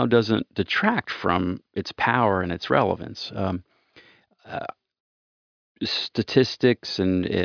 doesn't detract from its power and its relevance. Um, uh, statistics and